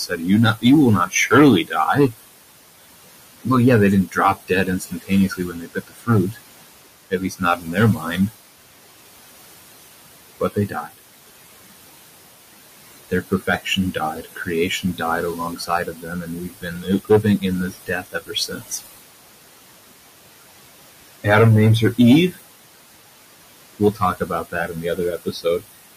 said, You not you will not surely die. Well, yeah, they didn't drop dead instantaneously when they bit the fruit, at least not in their mind. But they died their perfection died, creation died alongside of them, and we've been living in this death ever since. Adam names her Eve. We'll talk about that in the other episode